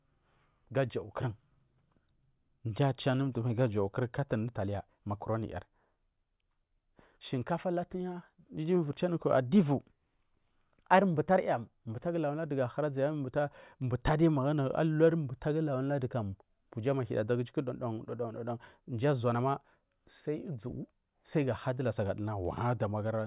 gajau kuzin mdu achu anu mdu mai gojau kumin macroni yar shinkafa latuna gi wir chu anun ku ar butar yar butagu lawan ladu ga huri atzir anu buta dai magu alculari butazu lawan ladu kam luja mahide adu aga iju dudan dudan myi uzanama so uzuu hadu lassa na har